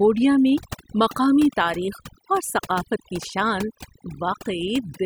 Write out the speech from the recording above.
Cambodia میں مقامی تاریخ اور ثقافت کی شان واقعی